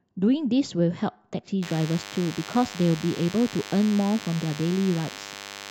doing this will help taxi drivers too because they'll be able to earn more from their daily rides